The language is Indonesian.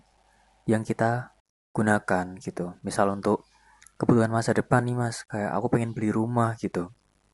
yang kita gunakan gitu. Misal untuk kebutuhan masa depan nih Mas, kayak aku pengen beli rumah gitu.